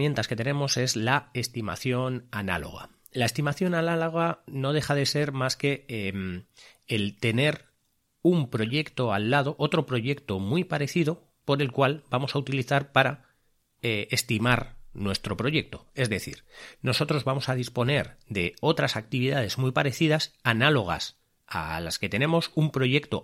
herramientas que tenemos es la estimación análoga. La estimación análoga no deja de ser más que em, el tener un proyecto al lado, otro proyecto muy parecido, por el cual vamos a utilizar para eh, estimar nuestro proyecto. Es decir, nosotros vamos a disponer de otras actividades muy parecidas, análogas a las que tenemos, un proyecto